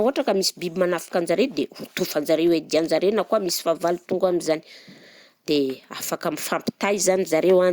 ohatra ka misy biby manafika an-jareo dia totofan'ny zareo, iadian'ny zareo na koa misy fahavalo tonga amizany dia afaka mifampitay zany zareo an